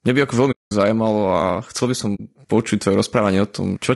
Mňa by ako veľmi zaujímalo a chcel by som počuť tvoje rozprávanie o tom, čo